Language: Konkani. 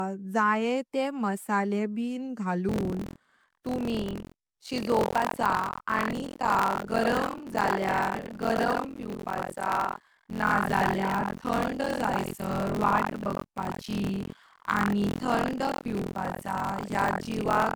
जाय ते मसाले ब घालून तुमी शिजवपाचो आनी ता गरम झाल्यार गरम पिवपाचो नाल्या थंड जेसार वाट बगपाचो आनी थंड पिवपाचो या जीवक